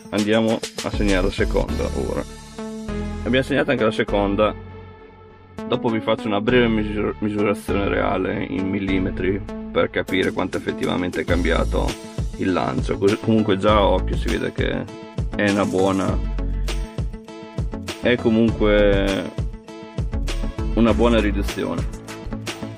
andiamo a segnare la seconda ora abbiamo segnato anche la seconda dopo vi faccio una breve misur misurazione reale in millimetri per capire quanto effettivamente è cambiato il lancio Cos comunque già a occhio si vede che è una buona è comunque una buona riduzione